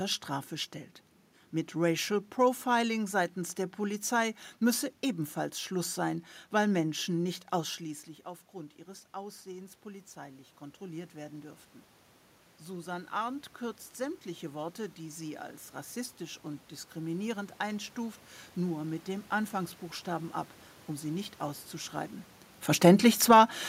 Strafe stellt. Mit Racial Profiling seitens der Polizei müsse ebenfalls Schluss sein, weil Menschen nicht ausschließlich aufgrund ihres Aussehens polizeilich kontrolliert werden dürften. Susan Arndt kürzt sämtliche Worte, die sie als rassistisch und diskriminierend einstuft, nur mit dem Anfangsbuchstaben ab, um sie nicht auszuschreiben. Verständlich zwar,